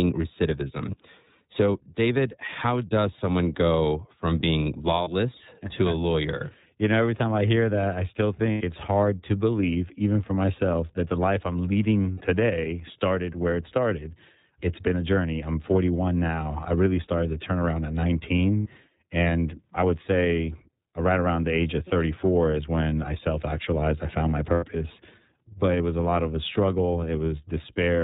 recidivism. So, David, how does someone go from being lawless to a lawyer? You know, every time I hear that, I still think it's hard to believe, even for myself, that the life I'm leading today started where it started. It's been a journey. I'm 41 now. I really started the turnaround at 19. And I would say right around the age of 34 is when I self actualized, I found my purpose. But it was a lot of a struggle, it was despair,